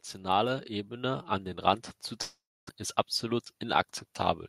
nationale Ebene an den Rand zu ist absolut inakzeptabel.